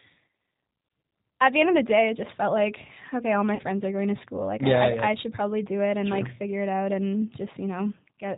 at the end of the day, it just felt like, okay, all my friends are going to school. Like, yeah, I, yeah. I, should probably do it and sure. like figure it out and just, you know, get